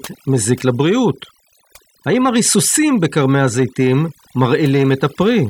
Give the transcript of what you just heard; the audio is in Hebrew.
מזיק לבריאות? האם הריסוסים בכרמי הזיתים מרעילים את הפרי?